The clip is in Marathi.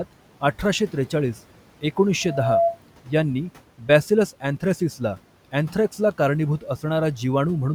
अठराशे त्रेचाळीस एकोणीसशे दहा यांनी 'बॅसिलस ऍन्थ्रॅसिस'ला ऍन्थ्रॅक्सला कारणीभूत असणारा जीवाणू म्हणून